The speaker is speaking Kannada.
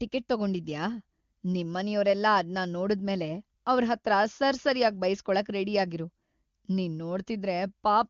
ಟಿಕೆಟ್ ತಗೊಂಡಿದ್ಯಾ.. ನಿಮ್ಮನೆಯೋರೆಲ್ಲ ಅದ್ನ ನೋಡುದ್ಮೇಲೆ ಅವ್ರ್‌ ಹತ್ರ ಸರ್‌ಸರ್ಯಾಗ್‌ ಬೈಸ್ಕೊಳಕ್‌ ರೆಡಿಯಾಗಿರು, ನಿನ್‌ ನೋಡ್ತಿದ್ರೆ